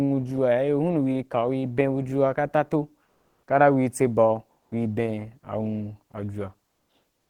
nwu ju wa i yo yi ka gu ku yi ben wu, yu ma dai ku ri ka yi tse yi ba sai kaje nwu ju wa iyo yi ka gu ku yi ben buju wa ka ta ta kata ku yi tse bau. Ku yi ben a nwu a juwa.